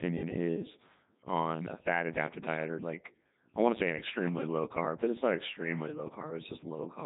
opinion is on a fat adapted diet or like, I want to say an extremely low carb, but it's not extremely low carb. It's just low